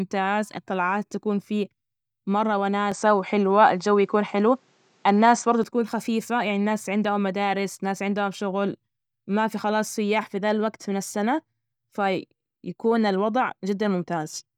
ممتاز، الطلعات تكون فيه مرة وناسة وحلوة، الجو يكون حلو، الناس برضه تكون خفيفة، يعني الناس عندهم مدارس، ناس عندهم شغل ما في خلاص سياح في ذا الوجت من السنة فيكون الوضع جدا ممتاز.